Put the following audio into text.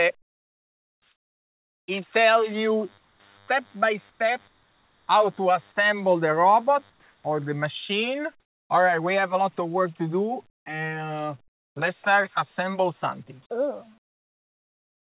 it tells you step by step how to assemble the robot or the machine. All right, we have a lot of work to do. Uh, let's start assemble something. All